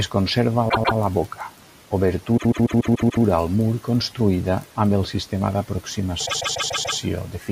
Es conserva la boca, obertura al mur construïda amb el sistema d'aproximació de